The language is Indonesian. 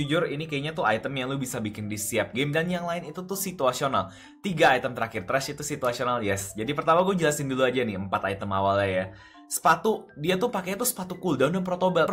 jujur ini kayaknya tuh item yang lu bisa bikin di siap game dan yang lain itu itu tuh situasional. Tiga item terakhir trash itu situasional, yes. Jadi pertama gue jelasin dulu aja nih empat item awalnya ya sepatu dia tuh pakai tuh sepatu cooldown dan protobelt